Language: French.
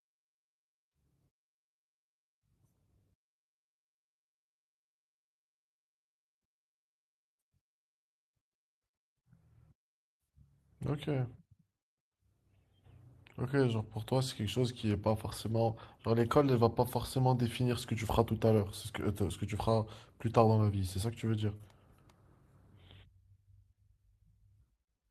Ok. Ok, genre pour toi, c'est quelque chose qui est pas forcément. Genre l'école, elle va pas forcément définir ce que tu feras tout à l'heure, c'est ce que, euh, ce que tu feras plus tard dans la vie, c'est ça que tu veux dire?